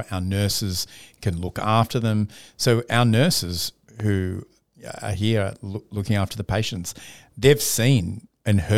our nurses can look after them. So our nurses who are here looking after the patients, they've seen and